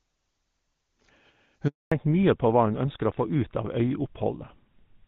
Hun tenkt mye på hva hun ønsker å få ut av øyoppholdet.